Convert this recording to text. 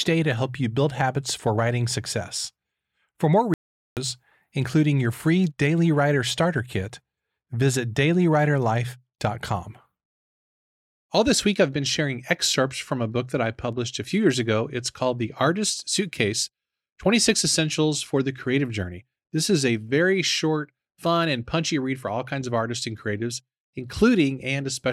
day to help you build habits for writing success. For more resources, including your free Daily Writer Starter Kit, visit dailywriterlife.com. All this week, I've been sharing excerpts from a book that I published a few years ago. It's called The Artist's Suitcase 26 Essentials for the Creative Journey. This is a very short, fun, and punchy read for all kinds of artists and creatives including and